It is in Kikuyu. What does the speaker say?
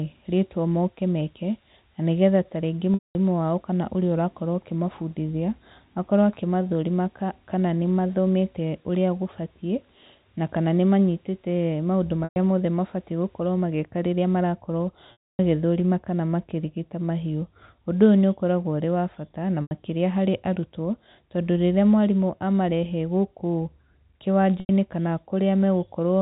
merĩtwo moke meke, na nĩgetha tarĩngĩ mwarimũ wao kana ũrĩa ũrakorwo ũkĩmabundithia, akorwo akĩmathũrima kana nĩ mathomete ũrĩa gũbatiĩ, na kana nĩ manyitĩte maũndũ marĩa mothe mabatiĩ gũkorwo magĩka rĩrĩa marakorwo magĩthũrima kana makĩrigita mahiũ. Ũndũ ũyũ níĩũkoragwo ũrĩ wa bata, na makĩria harĩ arutwo, tondũ rĩrĩa mwarimũ amarehe gũkũ kĩwanja-inĩ kana kũrĩa megũkorwo